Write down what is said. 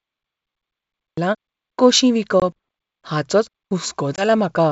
मोलादीक कदेलां कशीं विकप हाचोच हुस्को जालां म्हाका.